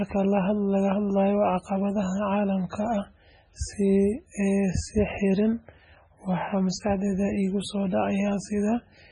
Marka laga hadlayo caqabadaha caalamiga ah ee is xiran, waxaa maskaxda iiga soo dhacaya sida